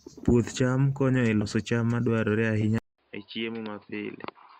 Puoth cham konyo e loso cham ma dwarore ahinya e chiemo mapile.